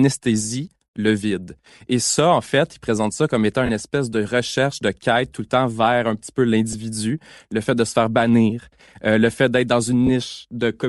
l'anesthésie, le vide. Et ça, en fait, il présente ça comme étant une espèce de recherche, de quête tout le temps vers un petit peu l'individu, le fait de se faire bannir, euh, le fait d'être dans une niche de